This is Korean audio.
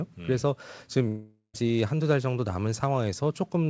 음. 그래서 지금 연말까지 한두 달 정도 남은 상황에서 조금